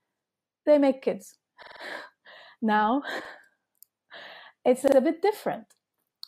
they make kids. now, it's a bit different.